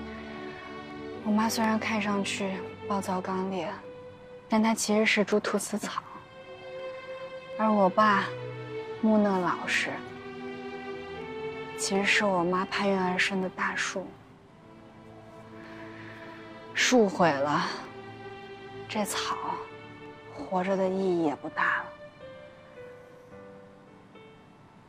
我妈虽然看上去暴躁刚烈，但她其实是株吐丝草。而我爸木讷老实，其实是我妈攀援而生的大树。树毁了，这草活着的意义也不大了。